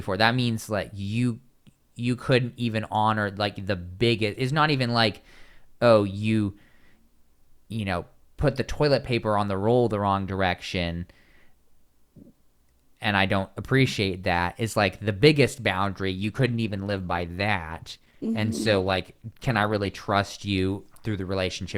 before." That means like you you couldn't even honor like the biggest. It's not even like, "Oh, you you know, put the toilet paper on the roll the wrong direction." and I don't appreciate that is like the biggest boundary. You couldn't even live by that. Mm-hmm. And so, mm-hmm. like, can I really trust you through the relationship